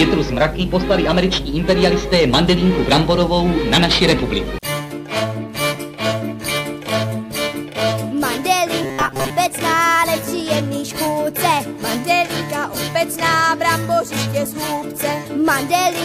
větru z mraky poslali američtí imperialisté mandelínku bramborovou na naši republiku. Mandelinka obecná, nepříjemný škůdce. Mandelinka obecná, brambořiště z hůbce. Mandelinka